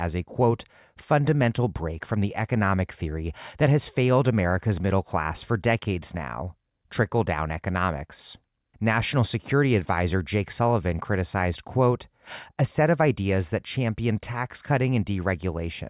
as a quote, fundamental break from the economic theory that has failed America's middle class for decades now trickle down economics. National Security Advisor Jake Sullivan criticized, quote, a set of ideas that champion tax cutting and deregulation,